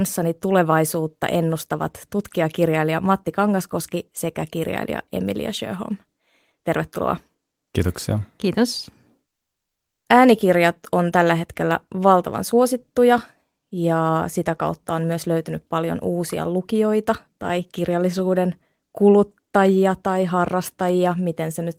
kanssani tulevaisuutta ennustavat tutkijakirjailija Matti Kangaskoski sekä kirjailija Emilia Sjöholm. Tervetuloa. Kiitoksia. Kiitos. Äänikirjat on tällä hetkellä valtavan suosittuja ja sitä kautta on myös löytynyt paljon uusia lukijoita tai kirjallisuuden kuluttajia tai harrastajia, miten se nyt